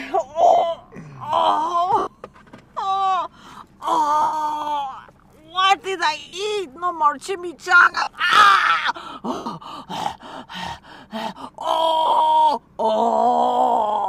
wait, did I eat? No more chimichanga. Ah! Oh, oh, oh,